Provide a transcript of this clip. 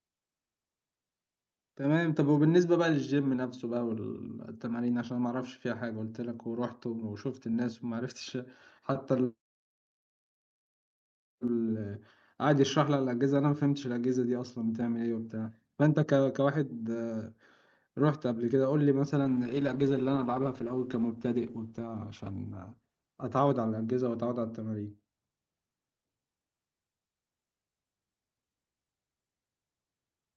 تمام طب وبالنسبة بقى للجيم نفسه بقى والتمارين عشان ما اعرفش فيها حاجة قلت لك ورحت وشفت الناس وما عرفتش حتى ال... ال- قعد يشرح لي على الأجهزة انا ما فهمتش الأجهزة دي اصلا بتعمل ايه وبتاع فانت ك... كواحد آه، رحت قبل كده قول لي مثلا ايه الأجهزة اللي انا العبها في الاول كمبتدئ وبتاع عشان آه، اتعود على الأجهزة واتعود على التمارين